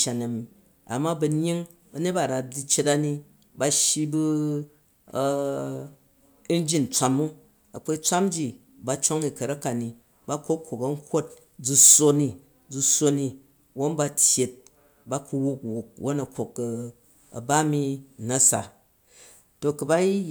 shan a mi awa banying banyet ba ra byyi cet a ni ba shyi bu injin tswam u, akwai toukin ji ba cong i kwak ka ni, ba kok kok an kkwat ʒu sswo ni, ʒu sswo ni awon be tyyet, ba ku wuk u wuk won ba cok a ba nu u nasa, to ku ba yi